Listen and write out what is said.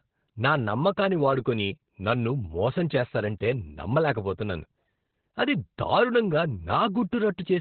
నా నమ్మకాన్ని వాడుకొని నన్ను మోసంచేస్తారంటే నమ్మలేకపోతున్నాను. అది దారుణంగా నా గుట్టు రట్టు